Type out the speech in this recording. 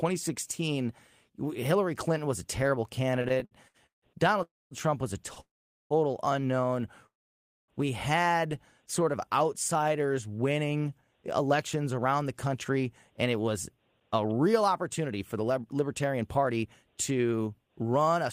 2016, Hillary Clinton was a terrible candidate. Donald Trump was a total unknown. We had sort of outsiders winning elections around the country, and it was a real opportunity for the Libertarian Party to run a